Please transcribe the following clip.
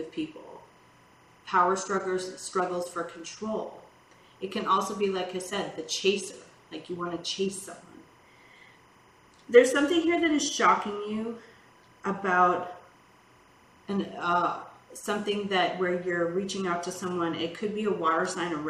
with people. Power struggles, struggles for control. It can also be, like I said, the chaser, like you want to chase someone. There's something here that is shocking you about an, uh, something that where you're reaching out to someone. It could be a water sign